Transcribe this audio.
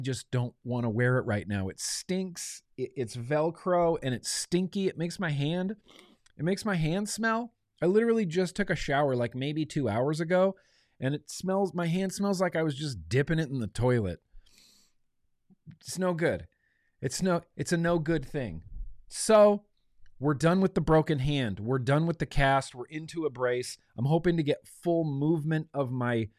just don't want to wear it right now. It stinks. It, it's Velcro and it's stinky. It makes my hand it makes my hand smell. I literally just took a shower like maybe 2 hours ago and it smells my hand smells like I was just dipping it in the toilet. It's no good. It's no it's a no good thing. So we're done with the broken hand. We're done with the cast. We're into a brace. I'm hoping to get full movement of my